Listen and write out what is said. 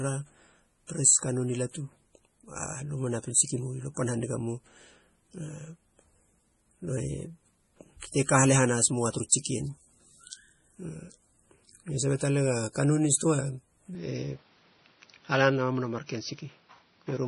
pres kannou nai latu, alö ma napin siki moui, lue pan haniga mou na lö e tatei ka halehana has mou turu tsiktsiki eni, lie sabe talega kannou ni stoa e hala nena mamana marken siki, kue